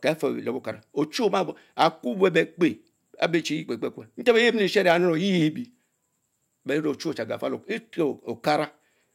le-buel nleyley, bresenten, bietentis ape ifitich aupe table